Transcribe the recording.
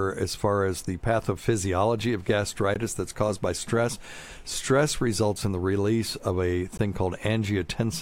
as far as the pathophysiology of gastritis that's caused by stress. Stress results in the release of a thing called angiotensin